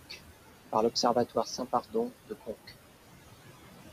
par l'observatoire St Pardon de Conques.